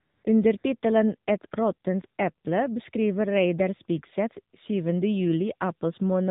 Under tittelen «Et råttent eple» beskriver Reidar Spigseth 7. juli Apples